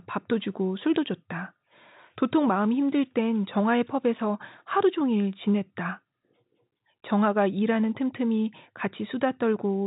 밥도 주고 술도 줬다. 도통 마음이 힘들 땐 정아의 펍에서 하루 종일 지냈다. 정아가 일하는 틈틈이 같이 수다 떨고